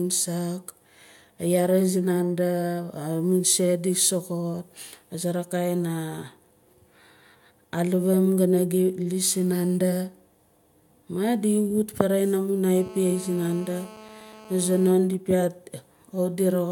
saak ga yare sinanda amum se di soxot azere kain halivim gana liis sinanda ma di wut faring amun ipa sinanda azanon di piaat di